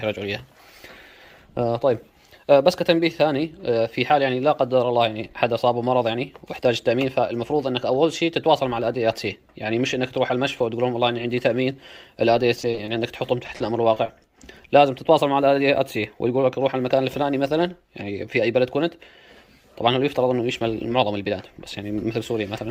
يراجعوا لي اياها آه طيب آه بس كتنبيه ثاني آه في حال يعني لا قدر الله يعني حدا صابه مرض يعني واحتاج تامين فالمفروض انك اول شيء تتواصل مع الادي سي يعني مش انك تروح المشفى وتقول لهم والله اني عندي تامين الادي سي يعني انك تحطهم تحت الامر الواقع لازم تتواصل مع الاتسي ويقول لك روح المكان الفلاني مثلا يعني في اي بلد كنت طبعا هو يفترض انه يشمل معظم البلاد بس يعني مثل سوريا مثلا